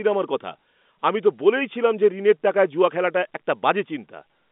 আমার কথা? আমি তো বলেই ছিলাম যে ঋণের টাকায় জুয়া খেলাটা একটা বাজে চিন্তা।